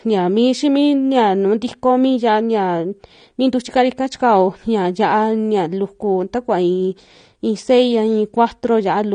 ya mii xiimi nia nu tikoo mi yia ya mi ntuchika ika chikao ña yia'a ya luku takuva i'i, i'i sei'a i'i cuatro ya'a